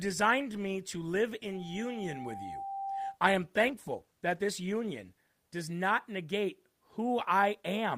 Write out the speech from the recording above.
designed me to live in union with you. I am thankful that this union does not negate who I am.